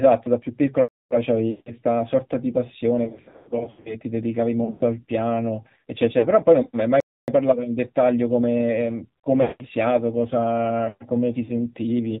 esatto, da più piccola c'avevi questa sorta di passione, questa cosa che ti dedicavi molto al piano, eccetera, eccetera. Però poi non mi hai mai parlato in dettaglio come, ehm, come iniziato, cosa, come ti sentivi,